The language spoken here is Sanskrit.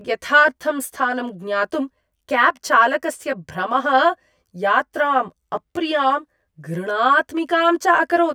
यथार्थं स्थानं ज्ञातुं क्याब् चालकस्य भ्रमः यात्राम् अप्रियां, घृणात्मिकाम् च अकरोत्।